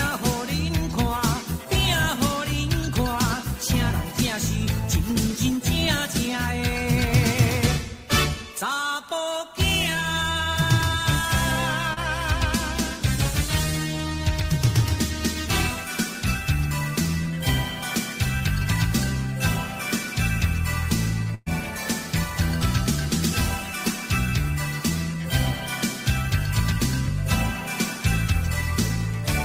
walk